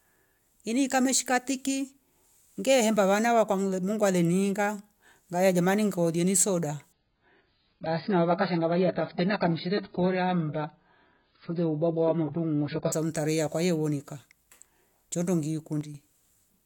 ini kameshika tiki ngehemba vana wakwangle mungu aleninga ngaya jamani ngaulieni soda basi na vakasha ngavaya tafute na kamshele tukoramba mba fule ubwabwa wa motu ngusha kwasam mtarea kwaio wonika chondo ngiukundi